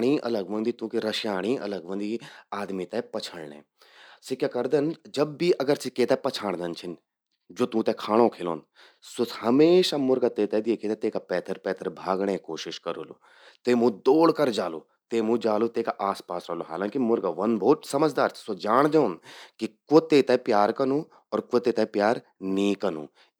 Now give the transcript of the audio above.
ही अलग ह्वोंदि, तूंकि रस्यांण ही अलग ह्वोंदि आदमी ते पछण्णैं। सि क्या करदन, जब भी सि केते पछांणदन छिन, ज्वो तूंते खांणों खिलौंद। हमेशा मुर्गा तेते द्येखि ते तेका पैथर भागणें कोशिश करोलु। तेमूं दौड़कर जालु, तेमू जालू अर तेका आस-पास रौलू। हालांकि, मुर्गा भौत समझदार ह्वोंद। स्वो जाण द्योंद कि क्वो तेते प्यार कनू अर क्वो नीं कनूं।